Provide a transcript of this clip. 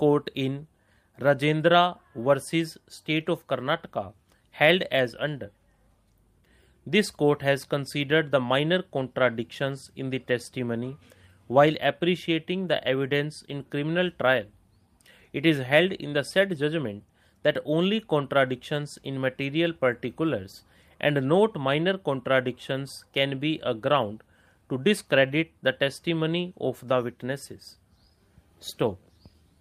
court in Rajendra versus State of Karnataka held as under. This court has considered the minor contradictions in the testimony while appreciating the evidence in criminal trial. It is held in the said judgment that only contradictions in material particulars and note minor contradictions can be a ground to discredit the testimony of the witnesses. Stop.